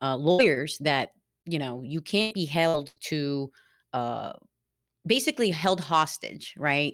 uh, lawyers that you know you can't be held to. Uh, basically held hostage, right?